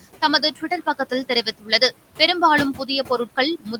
தமது ட்விட்டர் பக்கத்தில் தெரிவித்துள்ளது பெரும்பாலும் புதிய பொருட்கள்